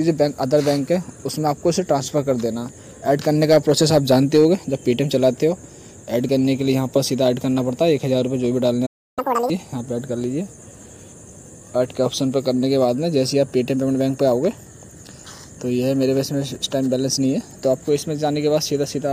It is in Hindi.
जो बैंक अदर बैंक है उसमें आपको उसे ट्रांसफ़र कर देना ऐड करने का प्रोसेस आप जानते होगे जब पेटीएम चलाते हो ऐड करने के लिए यहाँ पर सीधा ऐड करना पड़ता है एक हज़ार रुपये जो भी डालने हैं आपको वो डाल लीजिए यहाँ पर ऐड कर लीजिए ऐड के ऑप्शन पर करने के बाद में जैसे ही आप पेटीएम पेमेंट बैंक पर आओगे तो यह है मेरे पास में इस टाइम बैलेंस नहीं है तो आपको इसमें जाने के बाद सीधा सीधा